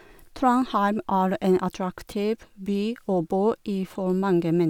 Trondheim er en attraktiv by å bo i for mange